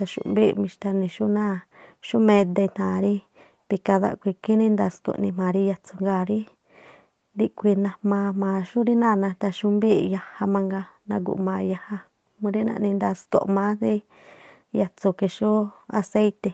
mithaxu̱ꞌmbii̱ꞌ, mi̱xtha̱ni̱ xú náa̱ meda i̱thaa̱ rí picáda a̱ꞌkhui̱ ikhí rí ndasku̱ꞌ eꞌni jma̱a rí yatsu̱, ngaa̱ rí najmaa jma̱a xúrí náa̱ nathaxúmbíi̱ꞌ yaja mangaa, naguꞌmaa yaja murí naꞌni ndasko̱ más rí yatsu̱ que xú eséite̱.